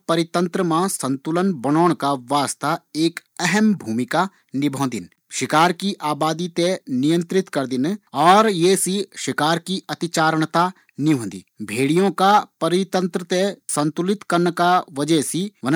परितंत्र मा संतुलन बणोंण का वास्ता एक अहम भूमिका निभोदु शिकार की आबादी ते नियंत्रित करि क ये सी अतिचार्णता ते रोकदिन भेडियो का परितंत्र ते सुरक्षित कन्न का वजे सी